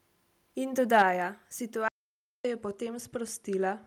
In dodaja: 'Situacija se je potem sprostila.